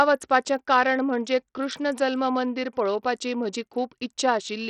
वचपाचें कारण म्हणजे कृष्ण जल्म मंदीर पळोवपाची म्हजी खूब इच्छा आशिल्ली.